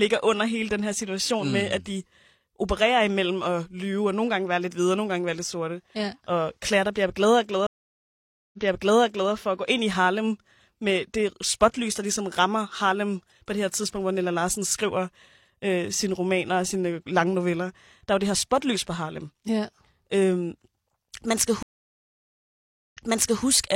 ligger under hele den her situation mm. med, at de operere imellem og lyve, og nogle gange være lidt hvide, og nogle gange være lidt sorte. Ja. Og Claire, der bliver gladere og gladere for at gå ind i Harlem med det spotlys, der ligesom rammer Harlem på det her tidspunkt, hvor Nella Larsen skriver øh, sine romaner og sine øh, lange noveller. Der er jo det her spotlys på Harlem. Ja. Øhm, man skal huske,